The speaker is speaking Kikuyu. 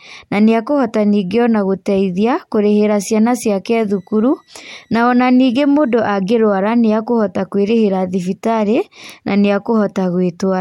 nanĩekũhota ningĩ o na gũteithia kũrĩhĩra ciana ciake thukuru, na ona ningĩ mũndũ angĩrũara nĩ ekũhota kwĩrĩhĩra thibitarĩ na nĩe kũhota gwĩtwara,